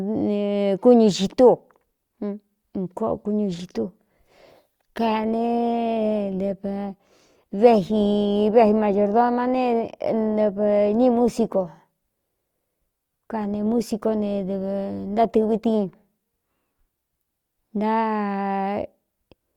ñkúñuitú un koꞌo kuñu xitú kane ev véi vei mayordoma ne ɨv ní músico kane musicó ne dɨv ntátɨ̄vi tin náantiko